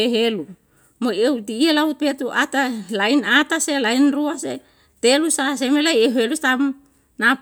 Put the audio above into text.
helu mo eu ti'ie lau pia tu ata lain ata se lain rua se telu sa semela eu helu sam napa